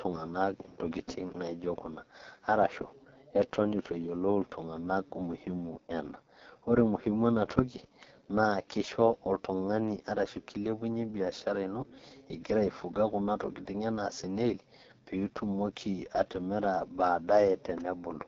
iltunganak intokitin naijo kuna, arashu eton eitu eyiolou iltunganak, umuhimu ena. ore umuhimu ena toki naa kisho, oltungani arashu kilepunye biashara ino igira aifuga kuna tokitin enaa snail pee itumoki atimira abaadae tenebulu.